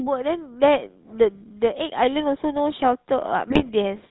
boat then then the the egg island also no shelter uh I mean they